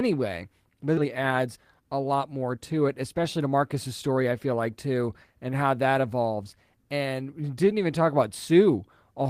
anyway. But really adds a lot more to it, especially to Marcus's story, I feel like, too, and how that evolves. And didn't even talk about Sue a